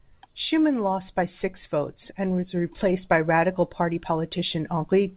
Schuman lost by six votes and was replaced by Radical Party politician Henri